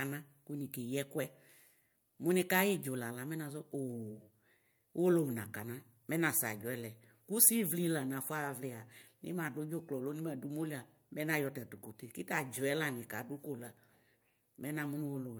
kʋnikeyi ɛkʋɛ mʋnikayidʒʋ bla mɛ nʋʒɔ oo ʋwolwʋ nakana mɛ nasɛ adʒɔɛ lɛ ʋsivli lanafɔ vlia nima dʋ dʒʋklɔ lo nimado ʋmolia mɛ nayɔ tatu kote kitadʒɔe lani kadʋ ko bla mɛ namʋ nʋ ʋwolowʋ